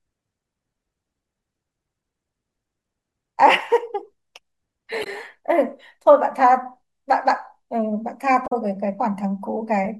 à, ừ. thôi bạn tha bạn bạn ừ, bạn tha tôi cái cái khoản thắng cú cái